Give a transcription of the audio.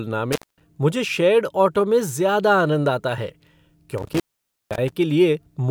तुलना में मुझे शेयर्ड ऑटो में ज़्यादा आनंद आता है क्योंकि के लिए